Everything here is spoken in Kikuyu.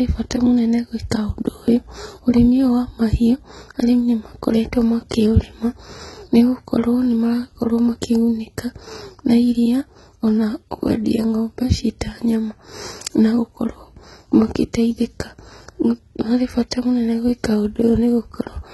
bata mũnene gwĩka ũndũ ũyũ. Ũrĩmi ũyũ wa mahiũ, arĩmi nĩmakoretwo makĩũrĩma nĩgũkorwo nĩmarakorwo makĩgunĩka na iria ona kwendia ng'ombe ciĩ ta nyama, na gũkorwo magĩteithĩka. Harĩ bata mũnene gwĩka ũndũ ũyũ nĩgũkorwo